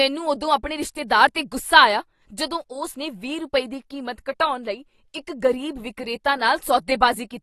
ਮੈਨੂੰ ਉਦੋਂ ਆਪਣੇ ਰਿਸ਼ਤੇਦਾਰ 'ਤੇ ਗੁੱਸਾ ਆਇਆ ਜਦੋਂ ਉਸ ਨੇ ਵੀਹ ਰੁਪਏ, ਦੀ ਕੀਮਤ ਘਟਾਉਣ ਲਈ ਇੱਕ ਗ਼ਰੀਬ ਵਿਕਰੇਤਾ ਨਾਲ ਸੌ ਦੇਬਾਜ਼ੀ ਕੀਤੀ